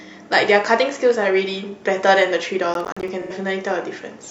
like their cutting skills are really better than the three dollars one you can definitely tell the different